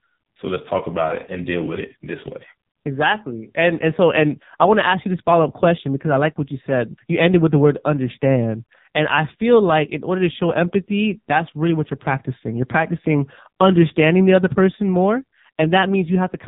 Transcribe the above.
so let's talk about it and deal with it this way exactly and and so and i want to ask you this follow-up question because i like what you said you ended with the word understand and i feel like in order to show empathy that's really what you're practicing you're practicing understanding the other person more and that means you have to